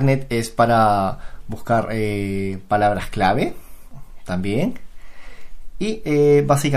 magnet es para buscar eh, palabras clave, también. Y eh,